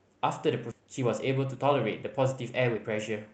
after the procedure she was able to tolerate the positive airway pressure